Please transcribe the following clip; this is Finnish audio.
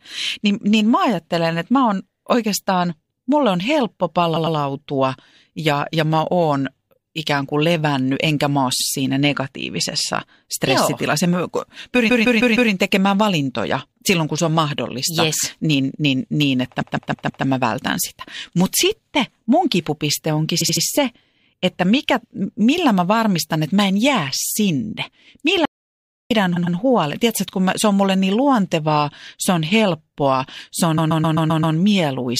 Niin, niin mä ajattelen, että mä oon oikeastaan – mulle on helppo palautua ja, ja mä oon ikään kuin levännyt, enkä mä ole siinä negatiivisessa stressitilassa. Joo. pyrin tekemään valintoja silloin, kun se on mahdollista, yes. niin, niin, niin, että mä vältän sitä. Mutta sitten mun kipupiste onkin se, että mikä, millä mä varmistan, että mä en jää sinne. Millä pidän huolen. Tiedätkö, että kun mä, se on mulle niin luontevaa, se on helppoa, se on mieluisaa,